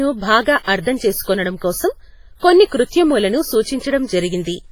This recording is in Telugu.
బాగా అర్థం చేసికొనడం కోసం కొన్ని కృత్యమూలను సూచించడం జరిగింది.